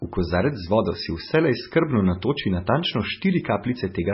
V kozarec z vodo si vselej skrbno natoči natančno štiri kapljice tega